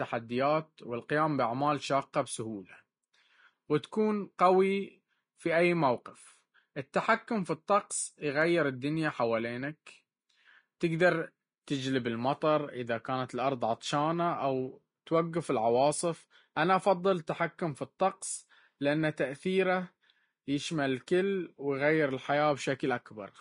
التحديات والقيام بأعمال شاقة بسهولة، وتكون قوي في أي موقف. التحكم في الطقس يغير الدنيا حواليك، تقدر تجلب المطر إذا كانت الأرض عطشانة أو توقف العواصف. أنا أفضل التحكم في الطقس، لأن تأثيره يشمل الكل ويغير الحياة بشكل أكبر،